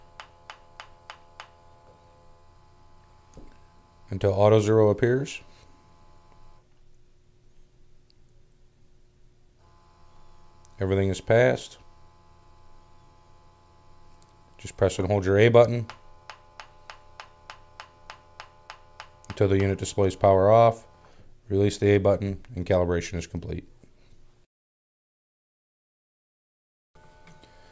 Until auto zero appears. Everything is passed. Just press and hold your A button until the unit displays power off. Release the A button and calibration is complete.